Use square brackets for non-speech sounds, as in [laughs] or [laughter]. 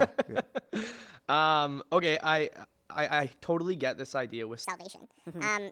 Yeah. [laughs] um, okay, I, I, I totally get this idea with salvation. Mm-hmm. Um,